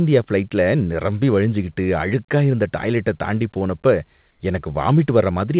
India ஃபிளைட்ல நிரம்பிவழிஞ்சுகிட்டு அழுக்கா இருந்த டாய்லெட்டை தாண்டி போனப்ப எனக்கு வாமிட் வரமாதிரி